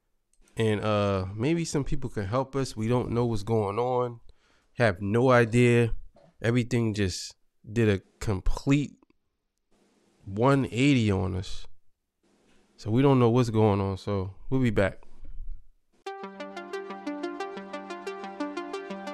And uh maybe some people can help us. We don't know what's going on. Have no idea. Everything just did a complete 180 on us. So we don't know what's going on. So we'll be back.